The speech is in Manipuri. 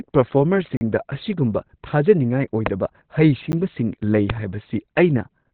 ꯄꯔꯐꯣꯔꯃꯔꯁꯤꯡꯗ ꯑꯁꯤꯒꯨꯝꯕ ꯊꯥꯖꯅꯤꯡꯉꯥꯏ ꯑꯣꯏꯗꯕ ꯍꯩꯁꯤꯡꯕꯁꯤꯡ ꯂꯩ ꯍꯥꯏꯕꯁꯤ ꯑꯩꯅ